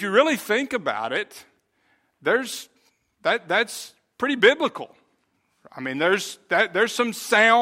you really think about it, there's that that's pretty biblical. I mean, there's that there's some sound